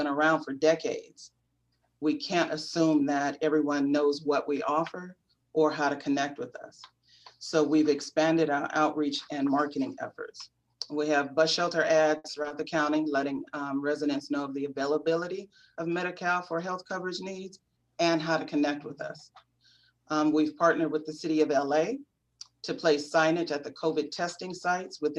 around for decades, we can't assume that everyone knows what we offer or how to connect with us. So we've expanded our outreach and marketing efforts. We have bus shelter ads throughout the county, letting um, residents know of the availability of Medi-Cal for health coverage needs and how to connect with us. Um, we've partnered with the city of LA to place signage at the COVID testing sites with